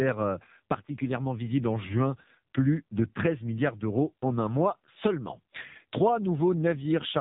d'air euh, particulièrement visible en juin, plus de 13 milliards d'euros en un mois seulement. Trois nouveaux navires